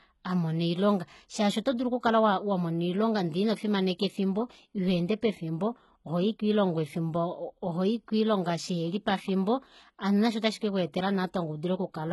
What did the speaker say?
amona oilonga shaashi oto dulu okukala wa wamona oilonga ndee inofimaneka efimbo ihoonde pefimbo ohoi kiilonga pefimbo ohoikiilonga shiheli pafimbo hano nasho ota shikeku etela natango udule okukala